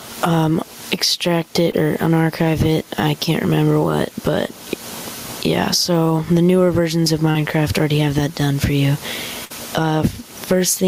um, extract it or unarchive it. I can't remember what, but yeah, so the newer versions of Minecraft already have that done for you uh, first thing